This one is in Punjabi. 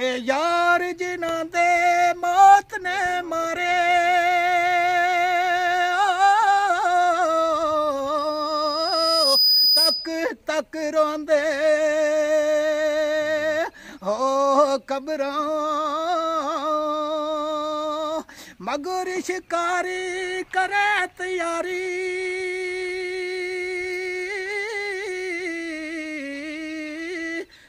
ਤੇ ਯਾਰ ਜਿਨ੍ਹਾਂ ਦੇ ਮੌਤ ਨੇ ਤੱਕ ਰੋਂਦੇ ਹੋ ਕਬਰਾਂ ਮਗਰ ਸ਼ਿਕਾਰੀ ਕਰੇ ਤਿਆਰੀ